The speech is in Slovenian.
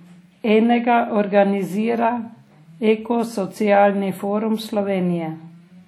Enega organizira Ekosocialni forum Slovenije.